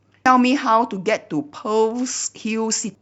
tell me how to get to Pearl's Hill City